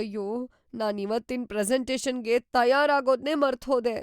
ಅಯ್ಯಯ್ಯೋ! ನಾನಿವತ್ತಿನ್‌ ಪ್ರೆಸೆಂಟೇಷನ್‌ಗೆ ತಯಾರಾಗೋದ್ನೇ ಮರ್ತ್‌ಹೋದೆ.